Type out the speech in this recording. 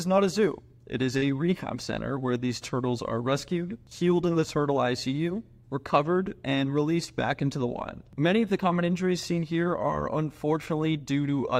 is not a zoo. It is a rehab center where these turtles are rescued, healed in the turtle ICU, recovered, and released back into the wild. Many of the common injuries seen here are unfortunately due to